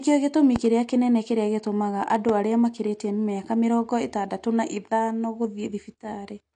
Nĩkĩo gĩtũmi kĩrĩa kĩnene kĩrĩa gĩtũmaga andũ arĩa makĩrĩtie mĩaka mĩrongo ĩtandatũ na ithano gũthiĩ thibitarĩ.